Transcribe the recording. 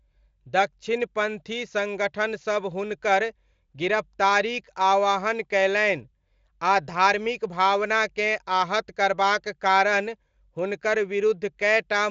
दक्षिणपन्थी सङ्गठनसब हुनकर गिरफ्तारीक आह्वान कयलनि, आ धार्मिक भावनाकेँ आहत करबाक कारण हुनकर विरुद्ध कए टा